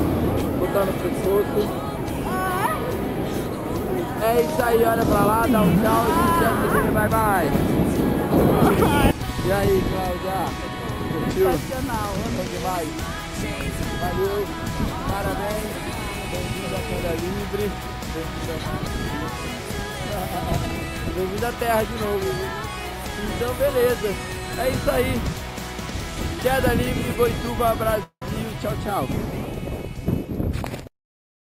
botar no pescoço. É isso aí, olha pra lá, dá um tchau e a gente já vai, E aí, Cláudia? Curtiu? Sensacional. Bom demais. Valeu, parabéns. Bem-vindo à Terra Livre. Bem-vindo à Terra de novo. Então, beleza. É isso aí. Queda Livre, Boituba, Brasil. Tchau, tchau.